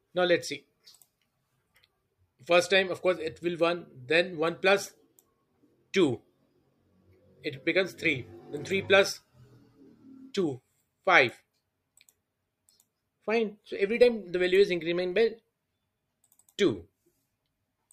now let's see first time of course it will 1 then 1 plus 2 it becomes 3 then 3 plus 2 5 fine so every time the value is incremented by 2